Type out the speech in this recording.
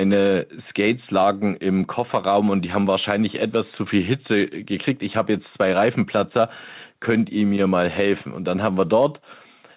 meine Skates lagen im Kofferraum und die haben wahrscheinlich etwas zu viel Hitze gekriegt. Ich habe jetzt zwei Reifenplatzer. Könnt ihr mir mal helfen? Und dann haben wir dort